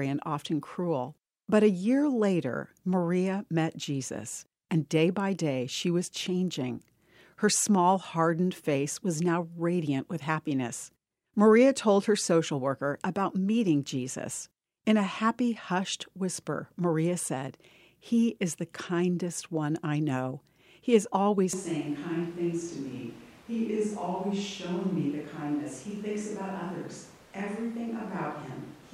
and often cruel. But a year later, Maria met Jesus, and day by day she was changing. Her small, hardened face was now radiant with happiness. Maria told her social worker about meeting Jesus. In a happy, hushed whisper, Maria said, He is the kindest one I know. He is always saying kind things to me. He is always showing me the kindness he thinks about others. Everything about him heals